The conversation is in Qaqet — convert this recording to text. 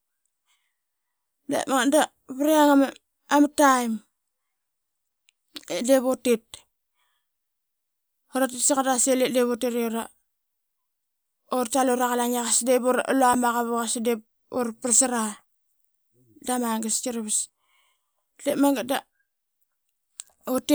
De magat da vriang ama taim ip diip utit ura tiksiqana rasil ip divutit i ura tal ura qalain i qasa diip ura lua maqavuk i qasa diip ura prlsara dama ngastki ravas. Diip magat da, utit